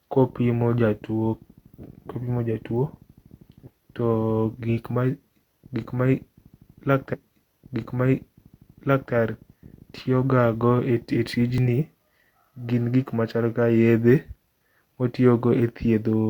kopimo jatuo ,opimo jatuo to gikma laktar tiyo ga go e tijni gin gik machal ka yedhe motiyo go e thiedho